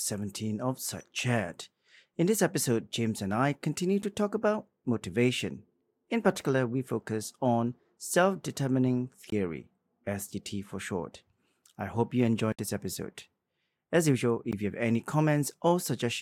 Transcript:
17 of Psych Chat. In this episode, James and I continue to talk about motivation. In particular, we focus on self determining theory, SDT for short. I hope you enjoyed this episode. As usual, if you have any comments or suggestions,